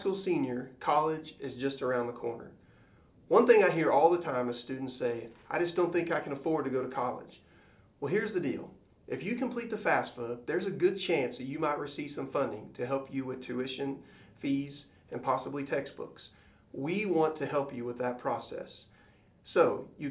school senior, college is just around the corner. One thing I hear all the time is students say, I just don't think I can afford to go to college. Well, here's the deal. If you complete the FAFSA, there's a good chance that you might receive some funding to help you with tuition, fees, and possibly textbooks. We want to help you with that process. So you